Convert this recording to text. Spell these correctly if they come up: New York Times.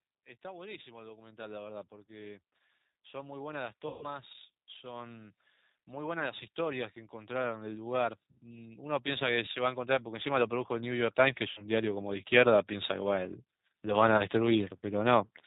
está buenísimo el documental, la verdad, porque son muy buenas las tomas, son muy buenas las historias que encontraron del lugar. Mm, Uno piensa que se va a encontrar, porque encima lo produjo el New York Times, que es diario como de izquierda, piensa que bueno, los van a destruir, pero no.